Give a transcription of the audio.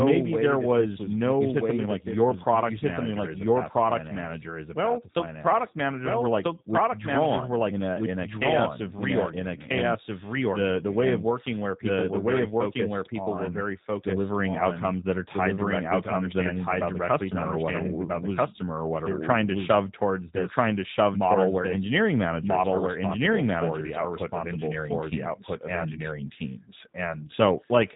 maybe there was no way that this was you said something like your product manager is a path to finance. Well, the product managers were like withdrawn in a in a chaos of reorging and the the way of working where people were very focused on delivering outcomes that are tied directly to understandings about the customer or what was they were trying to shove towards this model where engineering managers are responsible for the output of engineering teams and